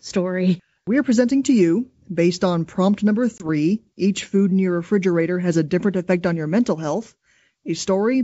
story. We are presenting to you, based on prompt number three, each food in your refrigerator has a different effect on your mental health, a story